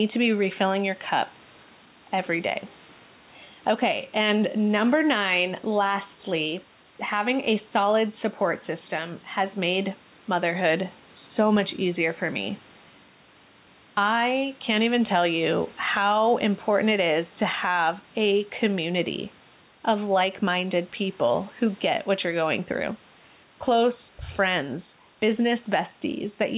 need to be refilling your cup every day. Okay, and number nine, lastly, having a solid support system has made motherhood so much easier for me. I can't even tell you how important it is to have a community of like minded people who get what you're going through. Close friends business besties that